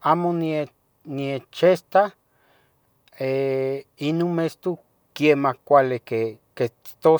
amo niec, niechista eh, ino mestu quemah cuali qui quitusta